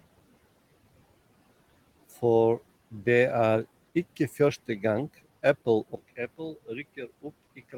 For det er ikke første gang Apple og Apple ryker opp i krangel.